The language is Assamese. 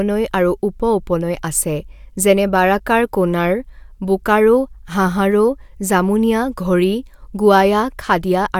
উপনৈ আৰু উপ উপনৈ আছে যেনে বাৰাকাৰ কোনাৰ বোকাৰো হাহাৰো জামুনিয়া ঘৰী গুৱায়া খাদিয়া